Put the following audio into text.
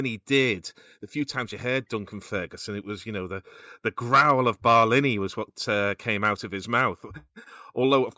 he did, the few times you heard Duncan Ferguson, it was you know the the growl of Barlini was what uh, came out of his mouth although, of